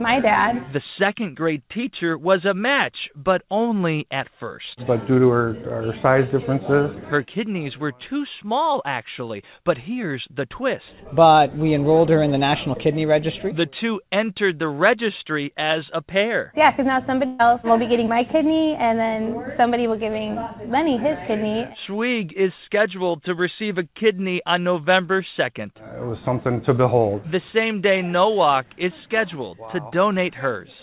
my dad. The second grade teacher was a match, but only at first. But due to her, her size differences, her kidneys were too small, actually. But here's the twist. But we enrolled her in the National Kidney Registry. The two entered the registry as a pair. Yeah, because now somebody else will be getting my kidney, and then somebody will giving Lenny his kidney. Zwieg is scheduled to receive a kidney on November 2nd was something to behold. The same day Nowak is scheduled to donate hers.